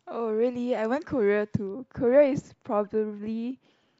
oh really I went Korea too Korea is probably